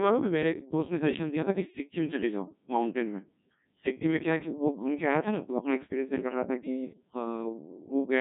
मालूम है मेरे एक दोस्त ने सजेशन दिया था कि सिक्किम चले जाओ माउंटेन में सिक्किम में क्या है कि वो घूम के आया था ना तो अपना एक्सपीरियंस शेयर कर रहा था कि अ, वो गया